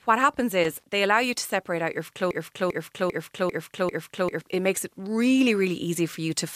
What happens is they allow you to separate out your clothing, It, it makes it really, really easy for you to